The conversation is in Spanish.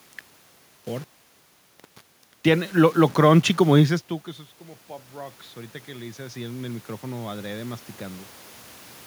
¿Por? Tiene lo, crunchy, como dices tú, que eso es como pop rocks. Ahorita que le hice así en el micrófono adrede masticando.